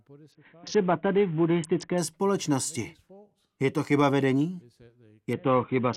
Třeba tady v buddhistické společnosti. Je to chyba vedení? Je to chyba